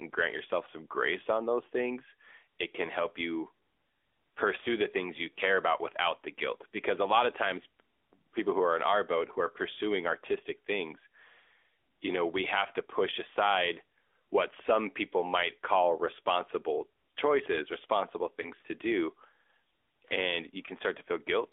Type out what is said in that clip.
and grant yourself some grace on those things, it can help you pursue the things you care about without the guilt. Because a lot of times, people who are in our boat who are pursuing artistic things, you know, we have to push aside what some people might call responsible choices, responsible things to do. And you can start to feel guilt